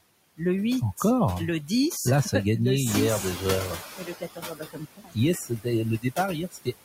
le 8, le 10. Là, a gagné hier déjà. Et le 14, à ah bah comme quoi yes, hein. Le départ hier, c'était